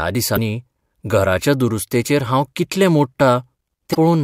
दिसांनी घराच्या दुरुस्तेचेर हांव कितले मो़डटां पळोवन